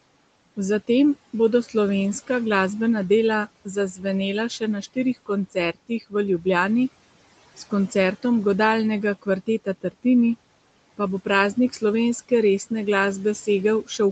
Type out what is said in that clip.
Zatem bodo slovenska glasbena dela zazvenela še na štirih koncertih v Ljubljani, s koncertom Godalnega kvarteta Tartini pa bo praznik slovenske resne glasbe segel še